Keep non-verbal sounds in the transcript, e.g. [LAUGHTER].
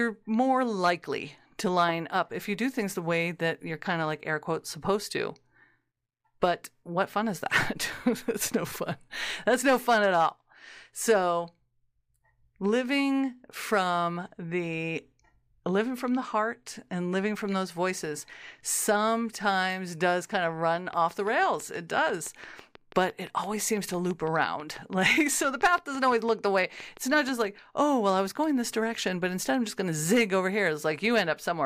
you're more likely to line up if you do things the way that you're kind of like air quotes supposed to. But what fun is that? [LAUGHS] That's no fun. That's no fun at all. So living from the living from the heart and living from those voices sometimes does kind of run off the rails. It does. But it always seems to loop around. [LAUGHS] Like, so the path doesn't always look the way. It's not just like, oh, well, I was going this direction, but instead I'm just going to zig over here. It's like you end up somewhere